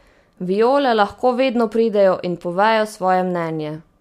Viole lahko vedno pridejo in povejo svoje mnenje.